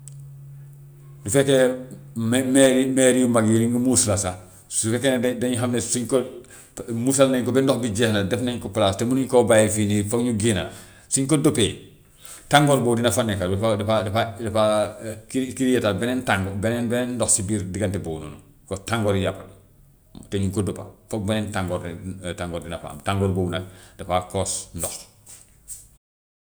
Su fekkee me- meer yi meer yu mag yooyu ñu muus la sax su fekke ne dañu dañu xam ne su ñu ko muusal nañu ko ba ndox bi jeex na def nañ ko palaas te munuñ koo bàyyi fii nii foog ñu génna, suñ ko dëppee tàngoor boobu dina fa nekka, lu fa dafa dafa dafa dafa crea create (aat) beneen tàngo- beneen beneen ndox si biir diggante boobu noonu foog tàngooru yàpp bi dañu ko dëppa, foog beneen tàngoor rek tàngoor dina fa am, tàngoor boobu nag dafa cause ndox, dafa tax ndox